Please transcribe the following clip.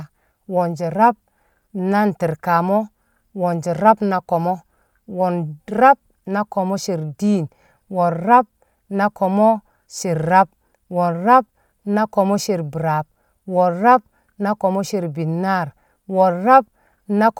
Wo̱n She̱ rab na nTi̱rkamo. Wo̱n She̱ rab na ko̱mo̱. Wo̱n rab na Ko̱mo Sher diin. Wo̱n rab na Ko̱mo̱ Sher rab. Wo̱n rab na Ko̱mo̱ Sher bi̱raab. Wo̱n rab na Ko̱mo̱ Sher binnaar. Wo̱n rab na